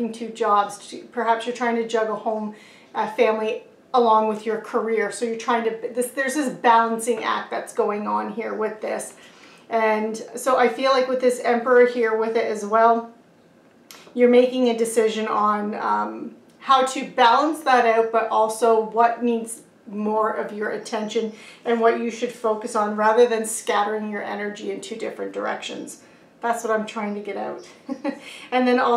two jobs. Perhaps you're trying to juggle home, uh, family, along with your career. So you're trying to, this, there's this balancing act that's going on here with this. And so I feel like with this emperor here with it as well, you're making a decision on um, how to balance that out, but also what needs more of your attention and what you should focus on rather than scattering your energy in two different directions. That's what I'm trying to get out. and then